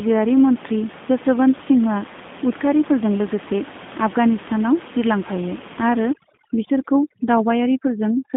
बायजोयारि मन्थ्रि जस'वन्त सिंहआ उदखारिफोरजों लोगोसे आफगानिस्तानाव बिरलांफायो आरो बिसोरखौ दावबायारिफोरजों